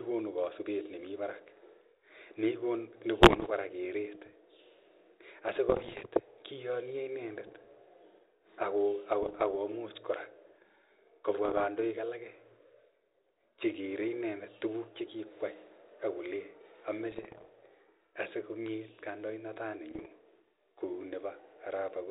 konu kaspet nemi parak, ne kpnu kora kereet asikopit kiyanye inendet ak komuch kora kopwa kandoik alake che keree inendet tuguk che kikoyai ako le amachd asikong'et kandoinataninyu kou nepo Arap Akoi.